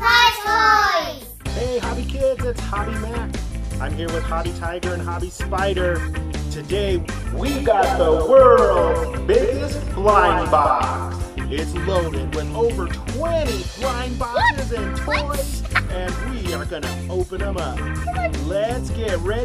surprise toys! Hey Hobby Kids, it's Hobby Mac. I'm here with Hobby Tiger and Hobby Spider. Today, we got the world's biggest blind box. It's loaded with over 20 blind boxes what? and toys, what? and we are gonna open them up. Let's get ready